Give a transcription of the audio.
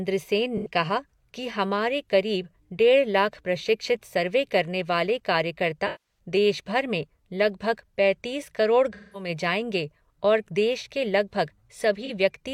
चंद्र सेन कहा कि हमारे करीब डेढ़ लाख प्रशिक्षित सर्वे करने वाले कार्यकर्ता देश भर में लगभग पैतीस करोड़ में जाएंगे और देश के लगभग सभी व्यक्ति